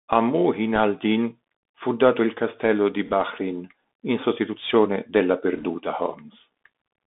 A Muʿīn al-Dīn fu dato il castello di Baʿrin in sostituzione della perduta Homs.